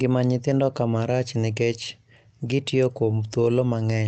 ngima nyithindo kama rach nikech gitiyo kuom thuolo mang`eny